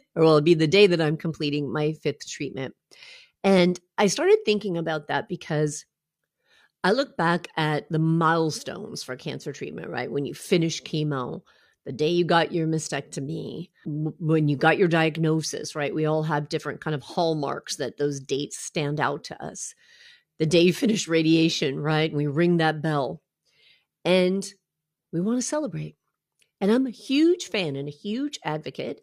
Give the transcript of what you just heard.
or will be the day that I'm completing my fifth treatment. And I started thinking about that because I look back at the milestones for cancer treatment, right? When you finish chemo, the day you got your mastectomy, when you got your diagnosis, right? We all have different kind of hallmarks that those dates stand out to us. The day you finish radiation, right? And we ring that bell. And we want to celebrate. And I'm a huge fan and a huge advocate